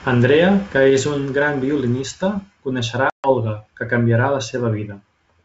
Andrea, que és un gran violinista, coneixerà Olga, que canviarà la seva vida.